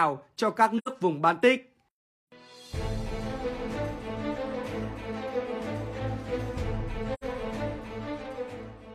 nào cho các nước vùng Baltic.